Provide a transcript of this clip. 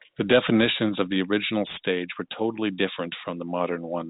The definitions of the original stage were totally different from the modern